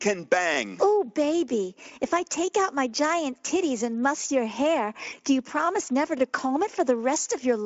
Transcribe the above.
can bang. Oh, baby, if I take out my giant titties and muss your hair, do you promise never to comb it for the rest of your